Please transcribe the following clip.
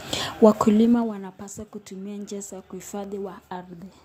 Wakulima wanapaswa kutumia njia za uhifadhi wa ardhi.